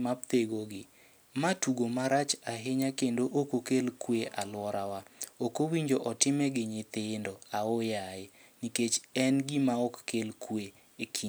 ma thego gi. Ma tugo marach ahinya kendo oko kel kwe alwora wa. Okowinjo otime gi nyithindo oho yaye, nikech en gima ok kel kwe e